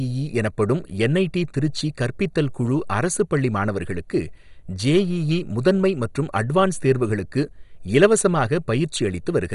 எனப்படும் என்ஐடி திருச்சி கற்பித்தல் குழு அரசுப் பள்ளி மாணவர்களுக்கு ஜேஇஇ முதன்மை மற்றும் அட்வான்ஸ் தேர்வுகளுக்கு இலவசமாக பயிற்சி அளித்து